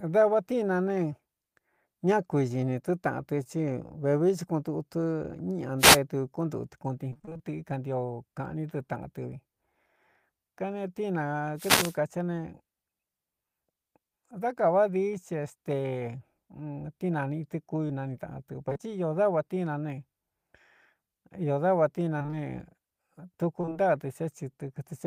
tíi na ne ñá kuiñi nī tɨ́ taꞌan tɨ cí vevií chikunduutɨ ñña ntée dɨ kúntuꞌu tɨ kuntiú tɨ íkan ntio kāꞌn ní dɨ taꞌan tɨvi kanetíi na kɨtɨ duka chá ne dá kāvá dií chi é steetíi naniꞌi tɨ kúi náni taꞌan tɨ vathi iō dávāa tíi na ne iō dávā tíi na ne tuku ntáa tɨ xé tsi tɨ kɨtɨ xíá